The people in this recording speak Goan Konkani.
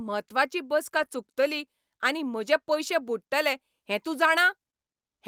म्हत्वाची बसका चुकतली आनी म्हजे पयशे बुडटले हें तूं जाणा?